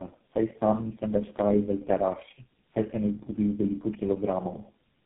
saj sam nisem več pravi velteraš, saj sem izgubil veliko kilogramov.